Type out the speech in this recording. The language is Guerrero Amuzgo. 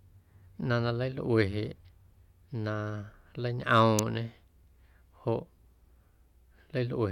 na nlalꞌue jeꞌ na nleiñꞌoomꞌñe joꞌ nleilꞌue